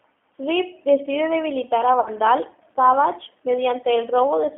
Rip decide debilitar a Vandal Savage mediante el robo de